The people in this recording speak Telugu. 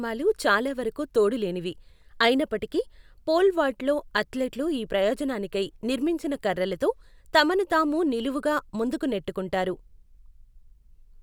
చాలా వరకు తోడు లేనివి, అయినప్పటికీ పోల్ వాల్ట్లో అథ్లెట్లు ఈ ప్రయోజనానికై నిర్మించిన కర్రలతో తమను తాము నిలువుగా ముందుకు నెట్టుకుంటారు.